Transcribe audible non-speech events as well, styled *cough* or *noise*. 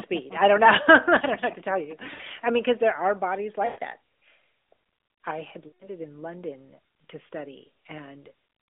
godspeed i don't know *laughs* i don't know what to tell you i mean because there are bodies like that i had landed in london to study and